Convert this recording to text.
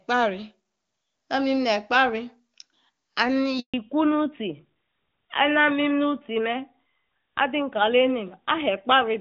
Ekpari-na min ne kpari and yi ku nu tsi. Alei na mim nu tsi me adim ka li einim aba he. Ekpari